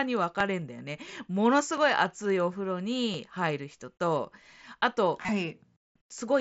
に分かれんだよね。ものすごい熱いお風呂に入る人と、あと、はい、すご